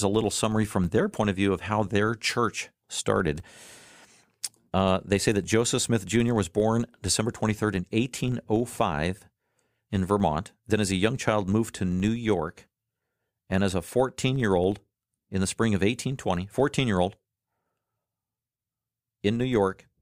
a little summary from their point of view of how their church started. Uh, they say that Joseph Smith Jr. was born December 23rd in 1805 in Vermont. Then, as a young child, moved to New York. And as a 14 year old in the spring of 1820, 14 year old in New York,